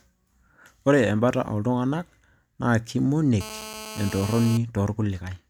Ore embata ooltung'anaka naakimonek entorroni torkulikae